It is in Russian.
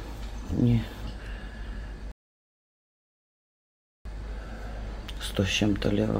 не сто с чем-то левов